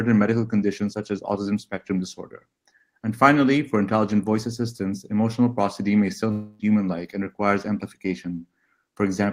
certain medical conditions such as autism spectrum disorder. And finally, for intelligent voice assistants, emotional prosody may still human-like and requires amplification, for example,